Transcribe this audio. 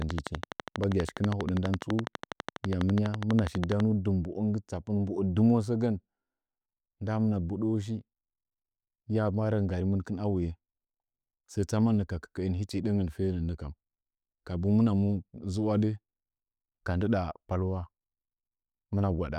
njichi mbagɨya shɨkɨna hodə ndan tsu hiya mɨnya hɨmɨna shi dannu dɨ mboə, dɨ mboə dɨmo səgən ndanina budə shi hɨya mba rə nggari mɨnkin a wuye səə tsamannə ka kəkəin hɨchi hɨdəngon ferən nəkam, kabu mɨnamɨn ʒwwadi ka ndɨda palwa hɨmɨna gwadə